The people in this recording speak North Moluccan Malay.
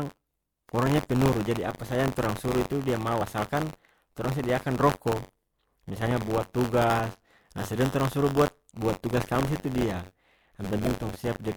orangnya penurut jadi apa saja yang torang suru itu dia mau asalkan torang sediakan roko misalnya buat tugas nah sering torang suru buat- buat tugas kampus itu dia yang penting tong siap dia